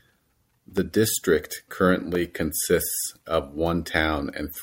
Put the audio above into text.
The district currently consists of one town and